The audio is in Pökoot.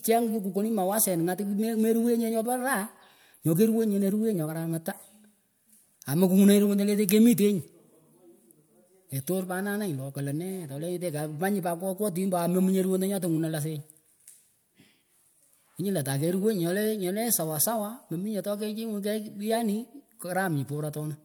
kikukoninyih mawasen ngat mer meruwenyityeh nyopah raha nyoh keruwenyih nyinah keruwenyih nyoh karam atah amakungunenyah ruwondah latikemitenyih ketor pa nanyeh loh keelenee tolenyeteh kakpah nyuh pat kokwatinyih pat mominyeh ruwondah nyoh tohngunah lasing knyull atah keruwenyih nyoleh nyoleh sawasawa meminyeh tokechengunyih key yani karam por atonah.